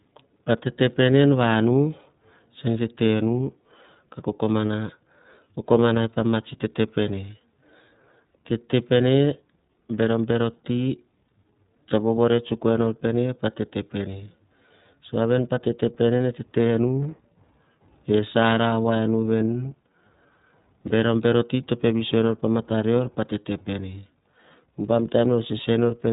Patete pene ean vanu tsene tete nu ka kokomanai pama tsi tete pene en vanu. Tetepene berobero ti to vovore tsuk enor pa tete pewe sova ven pa tetepene nene tetenu berobero ti tope viso enor pa matar rior veni pene hubam taim nor sesenor pene